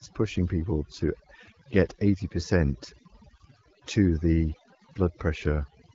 pushing people to get 80% to the blood pressure